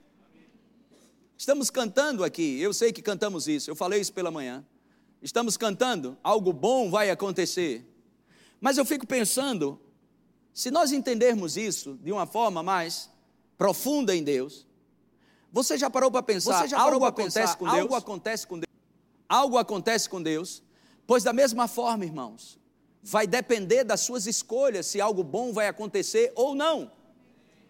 Estamos cantando aqui, eu sei que cantamos isso, eu falei isso pela manhã. Estamos cantando, algo bom vai acontecer. Mas eu fico pensando, se nós entendermos isso de uma forma mais profunda em Deus, você já parou para pensar, algo acontece com Deus? Algo acontece com Deus? Pois da mesma forma, irmãos, vai depender das suas escolhas se algo bom vai acontecer ou não.